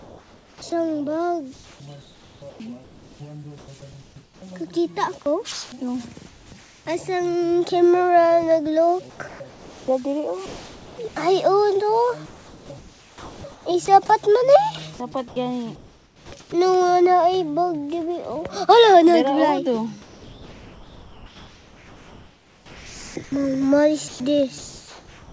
Asang bag? Kakita ako? No. Asang camera nag-look? Dadiri oh. Ay, oh no. Ay, sapat man eh. Sapat gani. No, na ay bag gabi oh. Hala, nag-fly. Dara oh, Mom, what is this?